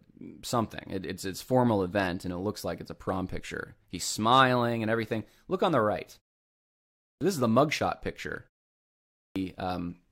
something. It, it's its formal event, and it looks like it's a prom picture. He's smiling and everything. Look on the right. This This is the mugshot picture for he. Um,